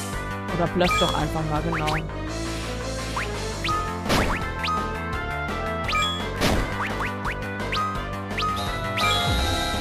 Oder blöfft doch einfach mal, genau.